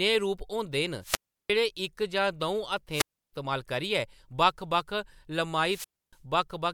नेहे रूप होंदे न जेह्‌‌ड़े इक जां द'ऊ हत्थें इस्तेमाल करियै बक्ख-बक्ख लम्माई बक्ख-बक्ख